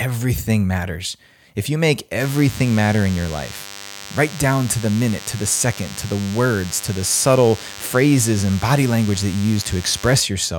everything matters. If you make everything matter in your life, right down to the minute, to the second, to the words, to the subtle phrases and body language that you use to express yourself,